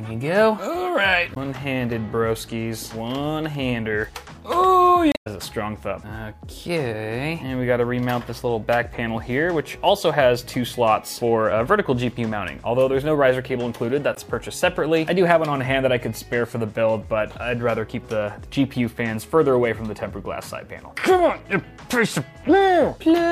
you go. All right. One-handed broskies, one-hander. Oh yeah, that's a strong thumb. Okay, and we gotta remount this little back panel here, which also has two slots for uh, vertical GPU mounting. Although there's no riser cable included, that's purchased separately. I do have one on hand that I could spare for the build, but I'd rather keep the GPU fans further away from the tempered glass side panel. Come on, you piece of... Plug